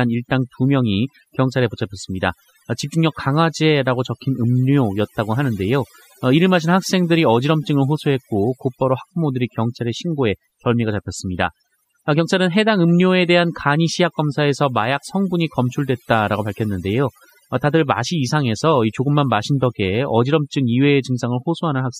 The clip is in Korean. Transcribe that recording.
일당 2명이 경찰에 붙잡혔습니다. 아, 집중력 강화제라고 적힌 음료였다고 하는데요. 어, 이를 마신 학생들이 어지럼증을 호소했고 곧바로 학부모들이 경찰에 신고해 결미가 잡혔습니다. 아, 경찰은 해당 음료에 대한 간이 시약 검사에서 마약 성분이 검출됐다라고 밝혔는데요. 어, 다들 맛이 이상해서 조금만 마신 덕에 어지럼증 이외의 증상을 호소하는